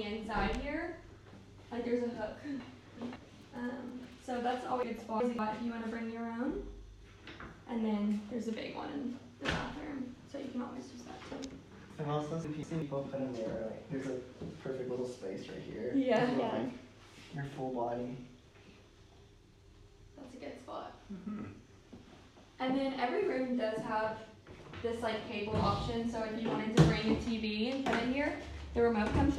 inside here. Like there's a hook. Um, so that's always a good spot if you want to bring your own. And then there's a big one the bathroom, so you can always use that too. I've also seen people put in there like there's a perfect little space right here. Yeah. yeah. your full body. That's a good spot. Mm-hmm. And then every room does have this like cable option. So if you wanted to bring a TV and put it here, the remote comes